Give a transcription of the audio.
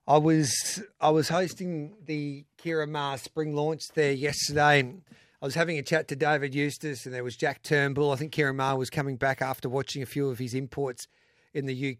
I was I was hosting the Kira Mar spring launch there yesterday, I was having a chat to David Eustace, and there was Jack Turnbull. I think Kira Mar was coming back after watching a few of his imports in the